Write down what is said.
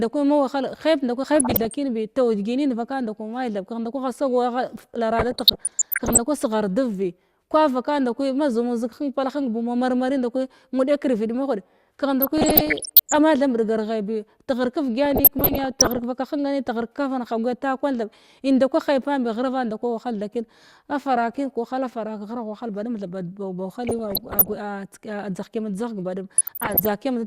indakəw ma wahala hayp nda kwəy haypy thna kənbi tow dəgnən vakan da kwəy may thaɓ kəh nda kwəy agha sagaw agha ɓalaran dama tghir, kəh nda kwəy sihar ndəvbi kwra vakan ndakwəy ma zanuzəg həng pal həng bnu ma mar marəy nda kwəy unɗak irvəd mahɗa kəh nda kwəy mathay mɓgar ghaybi tghir ka vəgyan nəka mənna, tghir ka vaka həngan, tghir ka fanha a gwəya ta kwan thaɓ indakwəy lapan bi kghiravan nda kwəy wahal tha kən ka wahala a fara kə ghirah kawahala baɗum thaɓ wahalən a jahkəymu jah baɗum jzakəyan